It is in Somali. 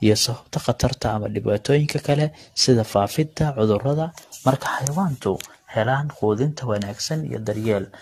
ee sababa khatar ama dhibaatooyin kale, sida faafidda cudurrada. Marka xayawaanku helaan quudinta wanaagsan iyo daryeel,